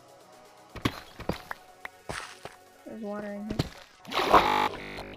There's water in here.